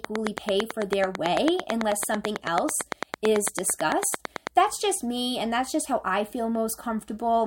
equally pay for their way unless something else is discussed. That's just me and that's just how I feel most comfortable.